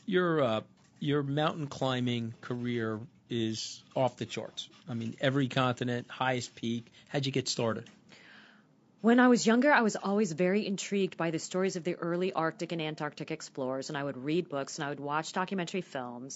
your uh, your mountain climbing career is off the charts. I mean, every continent, highest peak. How'd you get started? When I was younger, I was always very intrigued by the stories of the early Arctic and Antarctic explorers, and I would read books and I would watch documentary films.